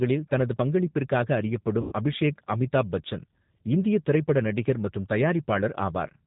தனது பங்களிப்பிற்காக அறியப்படும் அபிஷேக் அமிதாப் பச்சன், இந்தியத் திரைப்பட நடிகர் மற்றும் தயாரிப்பாளர் ஆவார்.